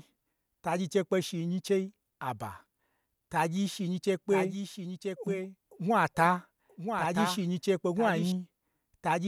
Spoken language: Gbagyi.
tagyi n chei kpe shinyi chei aba, tagyi shinyi n chei kpe, n-n gnwu ata, tagyi shinyi n chei kpe ngnwu anyi, tagyi